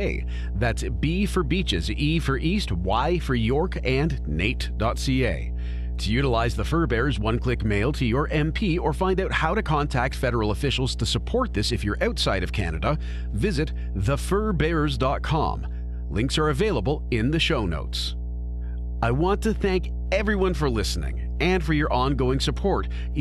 That's B for beaches, E for east, Y for York, and nate.ca. To utilize the Fur one click mail to your MP or find out how to contact federal officials to support this if you're outside of Canada, visit thefurbearers.com. Links are available in the show notes. I want to thank everyone for listening and for your ongoing support,